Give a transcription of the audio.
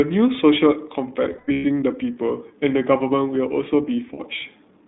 new social compact between the people and the government will also be forged